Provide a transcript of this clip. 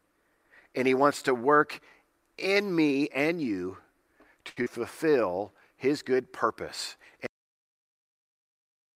and He wants to work in me and you to fulfill His good purpose in